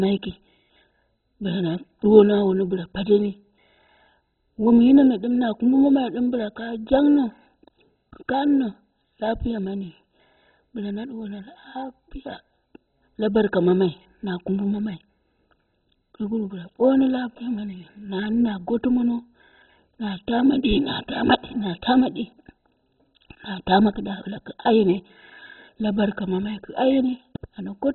yiki, bɨla na du wono awono bɨla pateni, wom yino mo dɨn na kumbumamai bɨla ka jungno kanno lapiya mani, bɨla na ɗuwono lapiya, la barka mamai na kumbumamai puroguruwu bɨla ɓono lapiya mani nani na gotomone na tama ɗi na tama ɗi na tama ɗi na tama kɨda bɨla ku ayene la barka mamai ka ayene ana goto